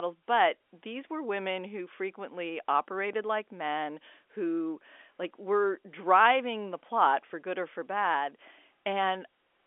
but these were women who frequently operated like men who like were driving the plot for good or for bad and